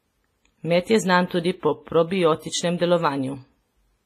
Med je znan tudi po probiotičnem delovanju.